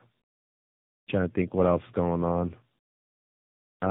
Trying to think what else is going on.